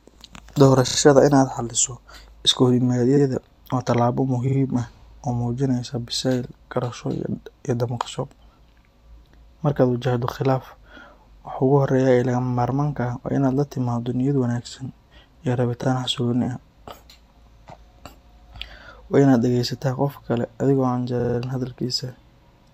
Doorashada in aad xaliso iskahorimaadyada waa talaabo muhiim ah oo muujinaysa biseyl, garasho iyo damqasho. Marka aad wajahdo khilaaf, waxa ugu horeeya ee lagama maarmaanka ah waa in aad la timaado niyad wanaagsan iyo rabitaan xasilooni ah. Waa in aad dhegaysataa qofka kale adigoo aan jarin hadalkiisa,